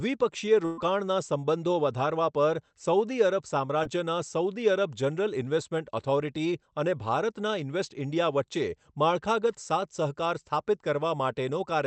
દ્વિપક્ષીય રોકાણના સંબંધો વધારવા પર સઉદી અરબ સામ્રાજ્યનાં Saudi Arab general investment authority અને ભારતનાં ઇન્વેસ્ટ ઇન્ડિયા વચ્ચે માળખાગત સાથસહકાર સ્થાપિત કરવા માટેનો